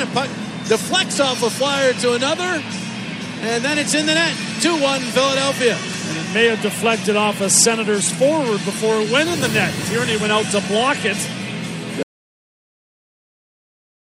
A puck deflects off a flyer to another, and then it's in the net. 2-1 Philadelphia. And it may have deflected off a Senators forward before it went in the net. Tierney went out to block it. This